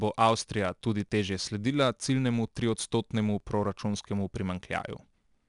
bo Avstrija tudi težje sledila ciljnemu triodstotnemu proračunskemu primanjkljaju.